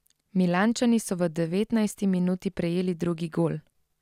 Milančani so v devetnajsti minuti prejeli drugi gol.